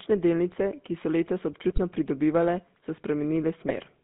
delnice, ki so letos občutno pridobivale, so spremenile smer.